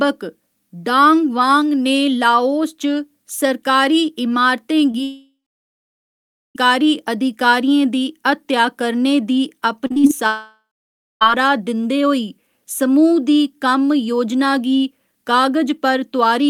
डांग Vang ने Laos च सरकारी इमारतें गी सरकारी अधिकारियें दी हत्या करने दी अपनी ब्यौरा दिंदे होई समूह् दी कम्म योजना गी कागज पर तोआरी